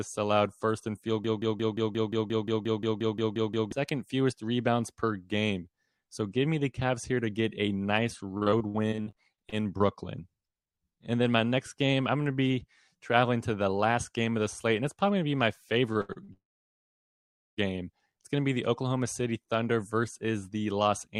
allowed, first in field second fewest rebounds per game. So give me the Cavs here to get a nice road win in Brooklyn. And then my next game, I'm going to be traveling to the last game of the slate. And it's probably going to be my favorite game it's going to be the Oklahoma City Thunder versus the Los